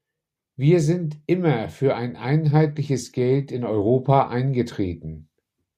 Wir sind immer für ein einheitliches Geld in Europa eingetreten.